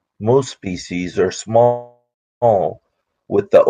Most species are small, with the